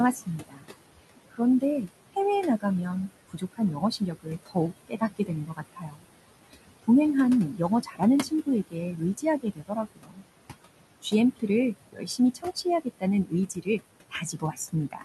다녀왔습니다. 그런데 해외에 나가면 부족한 영어 실력을 더욱 깨닫게 되는 것 같아요. 동행한 영어 잘하는 친구에게 의지하게 되더라고요. GMP를 열심히 청취해야겠다는 의지를 다지고 왔습니다.